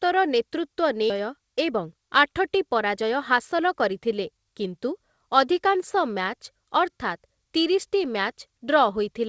ନେତୃତ୍ୱ ନେଇ ବିଜୟ ଏବଂ ଆଠଟି ପରାଜୟ ହାସଲ କରିଥିଲେ କିନ୍ତୁ ଅଧିକାଂଶ ମ୍ୟାଚ୍ ଅର୍ଥାତ ତିରିଶଟି ମ୍ୟାଚ୍‌ ଡ୍ର ହୋଇଥିଲା